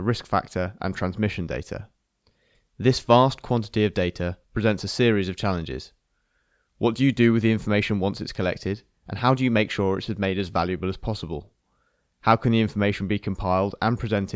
risk factor and transmission data. This vast quantity of data presents a series of challenges. What do you do with the information once it's collected, and how do you make sure it's made as valuable as possible? How can the information be compiled and presented